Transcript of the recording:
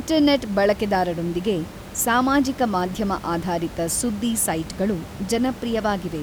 Internet ಬಳಕೆದಾರರೊಂದಿಗೆ, ಸಾಮಾಜಿಕ ಮಾಧ್ಯಮ ಆಧಾರಿತ ಸುದ್ದಿ ಸೈಟ್‌ಗಳು ಜನಪ್ರಿಯವಾಗಿವೆ.